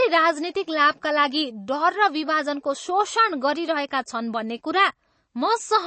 राजनीतिक लाभका लागि डर र विभाजनको शोषण गरिरहेका छन् भन्ने कुरा म सहन